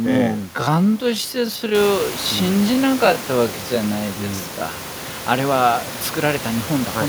もがんとしてそれを信じなかったわけじゃないですか、あれは作られた日本だ本